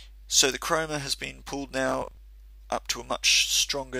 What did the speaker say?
So the chroma has been pulled now up to a much stronger